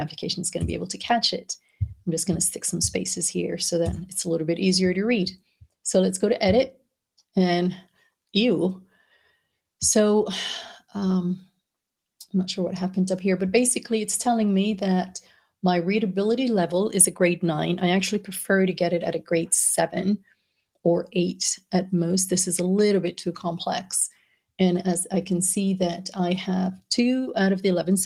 application is going to be able to catch it. I'm just going to stick some spaces here so that it's a little bit easier to read. So let's go to edit and ew. So um, I'm not sure what happened up here, but basically it's telling me that my readability level is a grade 9. I actually prefer to get it at a grade 7 or 8 at most. This is a little bit too complex. And as I can see that I have two out of the 11